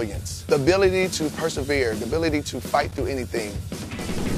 resilience, the ability to persevere, the ability to fight through anything.